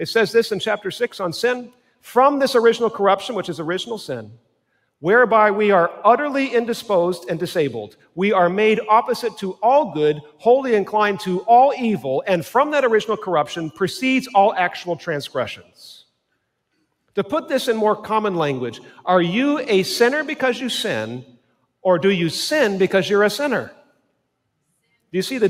It says this in chapter 6 on sin from this original corruption, which is original sin whereby we are utterly indisposed and disabled. We are made opposite to all good, wholly inclined to all evil, and from that original corruption proceeds all actual transgressions. To put this in more common language, are you a sinner because you sin, or do you sin because you're a sinner? Do you see the